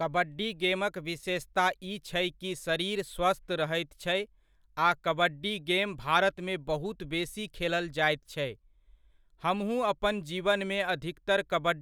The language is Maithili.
कबड्डी गेमक विशेषता ई छै कि शरीर स्वस्थ्य रहैत छै आ कबड्डी गेम भारतमे बहुत बेसी खेलल जाइत छै, हमहुँ अपन जीवनमे अधिकतर कबड्डी